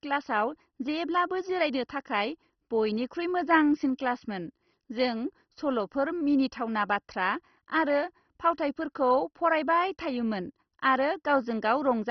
क्लासआव जेब्लाबो जिरायनो थाखाय बयनिख्रुइ मोजांसिन क्लासमोन। जों सल'फोर, मिनिथावना बाथ्रा आरो फावथायफोरखौ फरायबाय थायोमोन आरो गावजों गाव